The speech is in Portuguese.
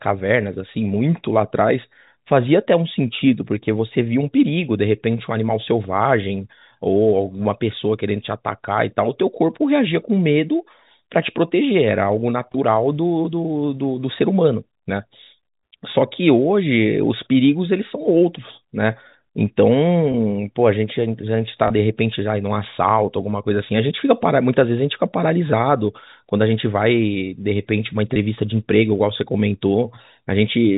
cavernas, assim, muito lá atrás, fazia até um sentido, porque você via um perigo, de repente um animal selvagem ou alguma pessoa querendo te atacar e tal, o teu corpo reagia com medo pra te proteger, era algo natural do, do, do, do ser humano. né? Só que hoje os perigos eles são outros, né? Então, pô, a gente, a gente tá de repente já em um assalto, alguma coisa assim. A gente fica para, muitas vezes a gente fica paralisado quando a gente vai, de repente, uma entrevista de emprego, igual você comentou. A gente